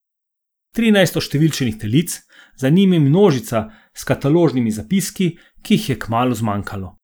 Trinajst oštevilčenih telic, za njimi množica s kataložnimi zapiski, ki jih je kmalu zmanjkalo.